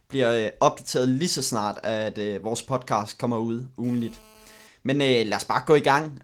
bliver øh, opdateret lige så snart, at øh, vores podcast kommer ud ugenligt. Men øh, lad os bare gå i gang.